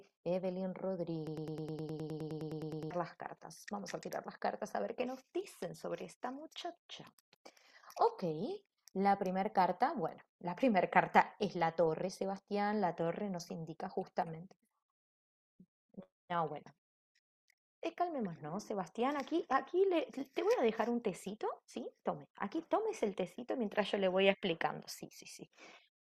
Evelyn Rodríguez. las cartas, vamos a tirar las cartas a ver qué nos dicen sobre esta muchacha. Ok, la primera carta, bueno, la primera carta es la torre, Sebastián, la torre nos indica justamente. No, bueno, eh, calmémonos, Sebastián, aquí, aquí le, te voy a dejar un tecito, ¿sí? Tome, aquí tomes el tecito mientras yo le voy explicando, sí, sí, sí.